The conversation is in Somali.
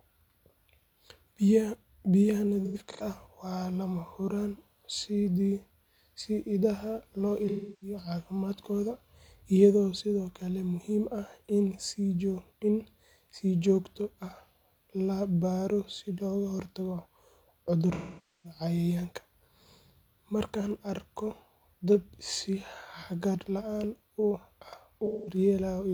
Biyaha nadiifka ah waa lama huraan si idaha loo caafimaadkooda, iyadoo sidoo kale muhiim ah in si joogto ah loo baaro si looga hortago cudurrada cayayaanka. Markaan arko dad si hagar la’aan ah daryeelaya